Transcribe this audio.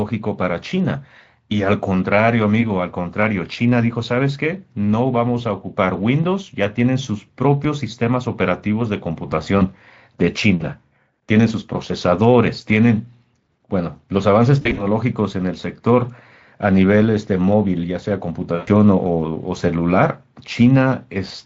para China. Y al contrario, amigo, al contrario, China dijo, ¿sabes qué? No vamos a ocupar Windows, ya tienen sus propios sistemas operativos de computación de China. Tienen sus procesadores, tienen bueno, los avances tecnológicos en el sector a nivel este, móvil, ya sea computación o, o- o celular, China está